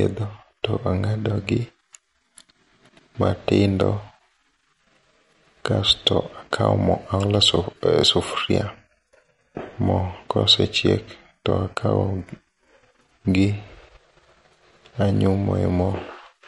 to ang'ado gi matindo, kasto akao mo aolo e sufuria. Mo kosechiek to akaogi anyumo e mo